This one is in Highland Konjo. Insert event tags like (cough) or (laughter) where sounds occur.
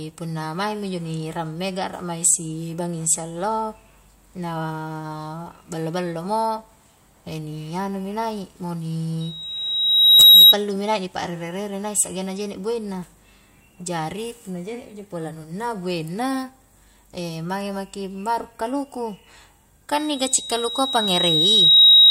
punna maingmi injo ni ramme ga'ra mae sibangi siallo, na ballo ballo mo, e ni anumi naik mo, ni pallu mi naik ni pa'rere naik sa'genna jene' buenna, jari punna jene'mi injo pole anunna, buenna, (hesitation) mange maki maru' kaluku, ka inni gaci kalukua pangerei,